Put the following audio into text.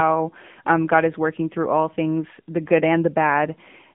how um, God is working through all things, the good and the bad,